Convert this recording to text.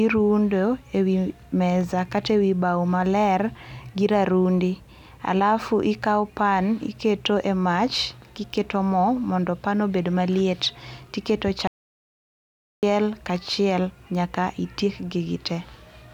tirundo ewi mesa kata ewi bao maler gi rarundi. Alafu ikaw pan iketo e mach tiketo moo mondo pan obed maliet tiketo achiel ka achiel nyaka itiek gi gitee